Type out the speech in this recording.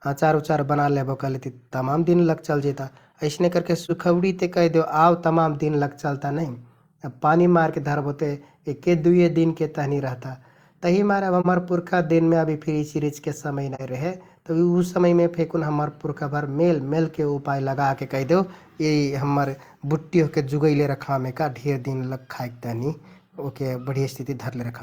अँचार उँचार बना लेहबो कहलेति तमाम दिन लक चल जिता । अइसने करके सुखौडि ते आउ कहिदेउ तमाम लक चलता नै । अब पानी मारके धरबो ते एक्के, दुइये दिनके तहनि रहता तहिमारे अब हम्मर पुर्खादिनमे अब यि फ्रिज सिरिजके समय नाइ रेहे । तौ उ समयमे फेकुन हम्मर पुर्खाभर मेलमेलके उपाइ लगाके कैहदेउ यि हम्मर बुट्टि ओहके जुगैले रखामें का, धेर दिन लक खाइक तहनि ओहके बढियस तिति